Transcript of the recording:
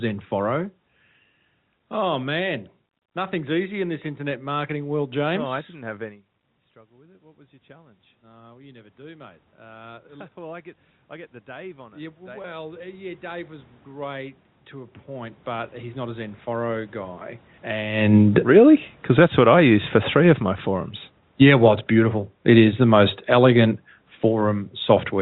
XenForo. Oh, man. Nothing's easy in this internet marketing world, James. No, oh, I didn't have any struggle with it. What was your challenge? No, you never do, mate. Uh, well, I get I get the Dave on it. Yeah, Dave. well, uh, yeah, Dave was great to a point, but he's not a XenForo guy. And really, because that's what I use for three of my forums. Yeah, well, it's beautiful. It is the most elegant forum software